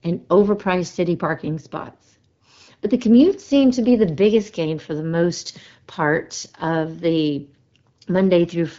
and overpriced city parking spots. But the commute seemed to be the biggest gain for the most part of the Monday through